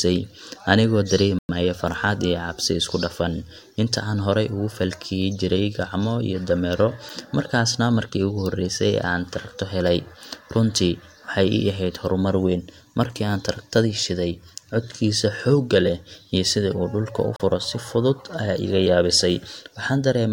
anigoo dareemaya farxad iyo cabsi isku dhafan. Inta aan horey ugu falki jiray gacmo iyo dameero, markaasna markii ugu horreysay aan traktor helay, runtii waxay ii ahayd horumar weyn. Markii aan traktor-di shiday, codkiisa xoogga leh iyo sida uu dhulka u furo si fudud ayaa iga yaabisay. Waxaan dareemay